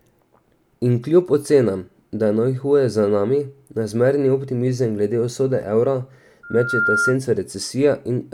In kljub ocenam, da je najhuje za nami, na zmerni optimizem glede usode evra mečeta senco recesija in